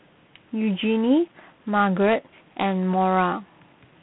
Eugenie Margaret and Maura